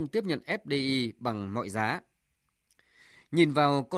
tiếp nhận FDI bằng mọi giá. Nhìn vào con